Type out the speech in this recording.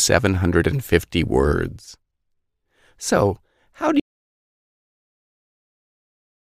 750 words. So, how do